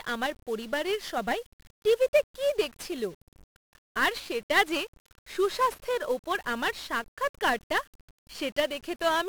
আমার পরিবারের সবাই টিভিতে কি দেখছিল, আর সেটা যে সুস্বাস্থ্যের উপর আমার সাক্ষাৎকারটা, সেটা দেখে তো আমি